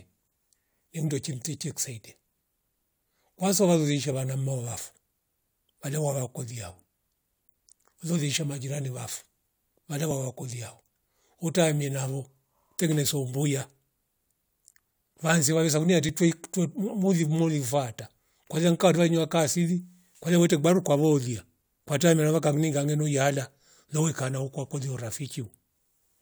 ni mndwe timchimchi kusaidia kwanza waloli shavana molafo wale wavakuliao ulolisha majirani wafo vale wawa kuliao utangi navo utengeneze umbuya vanze wawe savuni ya titwei kutwe muli- mulivata kwanzia nka riwainyua kaasili kwayu wete kubaru kwa volia kwa tami mirava ngamngi ngangenu yala nayu kana ukwakoli urafiki